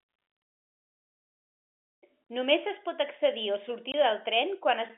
Només es pot accedir o sortir del tren quan